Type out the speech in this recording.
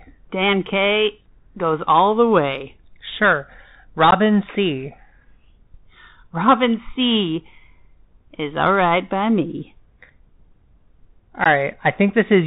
Dan K goes all the way. Sure. Robin C. Robin C is all right by me. All right. I think this is